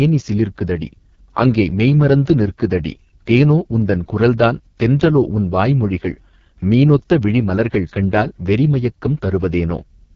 மேனி சிலிர்க்குதடி அங்கே மெய்மறந்து நிற்குதடிதேனோ உந்தன் குரல்தான் தென்றலோ உன் வாய் மொழிகள் மீனொத்த விழி மலர்கள் கண்டால் வெறி மயக்கம் தருவதேனோ.